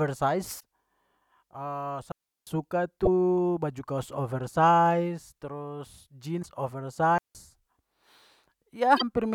oversized. Sa suka tu baju kaos oversized, trus jeans oversized, ya hampir